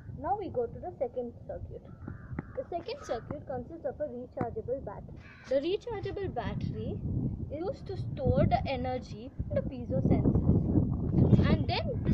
Now we go to the second circuit. The second circuit consists of a rechargeable battery. The rechargeable battery is used to store the energy the piezo sensors. And then